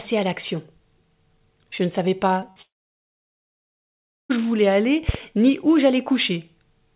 passée à l'action. Je ne savais pas si je voulais aller, ni où j'allais coucher.